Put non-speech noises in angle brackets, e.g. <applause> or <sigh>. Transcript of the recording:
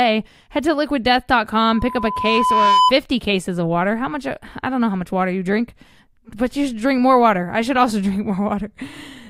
today, head to liquiddeath.com, pick up a case or 50 cases of water. How much? I don't know how much water you drink, but you should drink more water. I should also <laughs> drink more water.